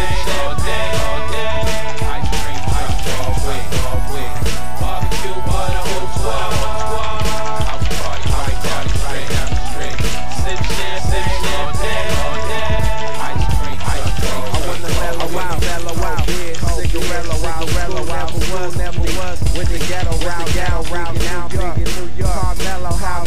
champagne all day. Cold beer, cigarello out. School never was for me. With the ghetto route, now big in New York.